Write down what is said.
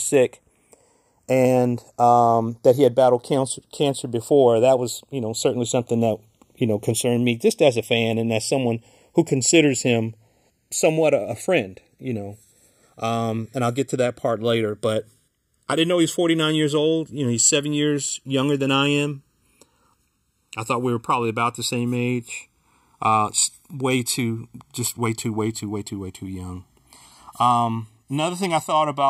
sick, and um, that he had battled cancer cancer before, that was you know certainly something that you know concerned me just as a fan and as someone who considers him somewhat a, a friend. You know, um, and I'll get to that part later, but. I didn't know he was 49 years old. You know, he's seven years younger than I am. I thought we were probably about the same age. Uh, way too, just way too, way too, way too, way too young. Um, another thing I thought about